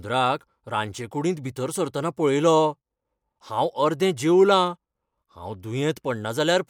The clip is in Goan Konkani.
हुंदराक रांदचेकुडींत भितर सरतना पळयलो. हांव अर्दे जेवलां, हांव दुयेंत पडना जाल्यार